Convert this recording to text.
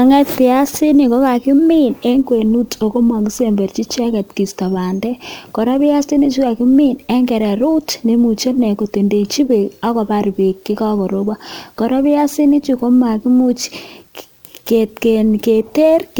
Kanget piasinik ko kakimin eng kwenut akoma kisemberchi icheket keisto bandek, kora, piasinichu kokamin eng kererut neimuche ee kotendenchi beek ako baar beek ye kakoropon. Kora, piasinichu komakimuch keteer